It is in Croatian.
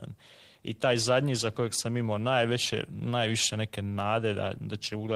I taj zadnji za kojeg sam imao najveće, najviše neke nade da, da će ugledati